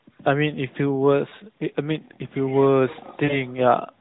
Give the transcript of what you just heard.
I mean if it was I mean if it was staying ya